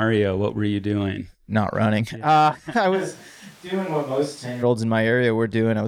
Mario, what were you doing? not running. Yeah. Uh, I was doing what most 10 year olds in my area were doing. I